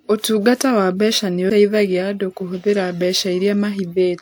Ũtungata wa mbeca nĩ ũteithagia andũ kũhũthĩra mbeca iria mahithĩte.